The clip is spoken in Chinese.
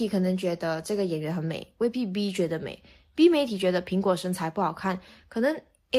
体可能觉得这个演员很美，未必 B 觉得美。B 媒体觉得苹果身材不好看，可能